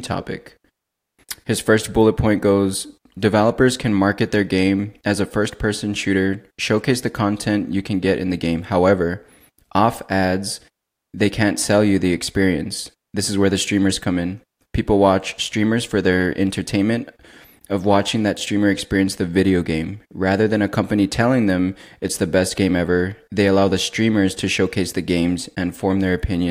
topic. His first bullet point goes Developers can market their game as a first person shooter, showcase the content you can get in the game. However, off ads, they can't sell you the experience. This is where the streamers come in. People watch streamers for their entertainment of watching that streamer experience the video game. Rather than a company telling them it's the best game ever, they allow the streamers to showcase the games and form their opinions